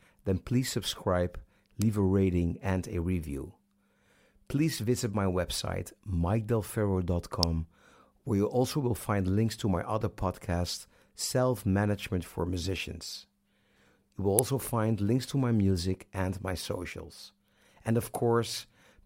then please subscribe, leave a rating, and a review. Please visit my website, mikedelferro.com, where you also will find links to my other podcast, Self Management for Musicians. You will also find links to my music and my socials. And of course,